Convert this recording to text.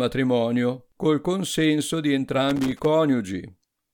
matrimonio, col consenso di entrambi i coniugi,